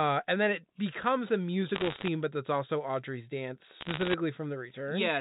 and then it becomes a musical scene, but that's also Audrey's dance, specifically from the return. Yeah,